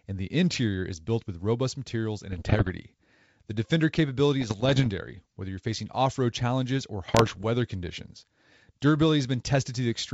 and the interior is built with robust materials and integrity. The Defender capability is legendary, whether you're facing off road challenges or harsh weather conditions. Durability has been tested to the